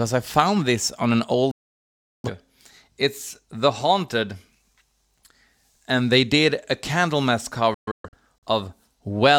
Because I found this on an old drive. It's The Haunted. And they did a Candlemass cover of Well